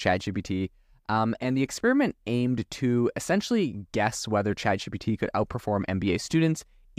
ChatGPT. Um, and the experiment aimed to essentially guess whether ChatGPT could outperform MBA students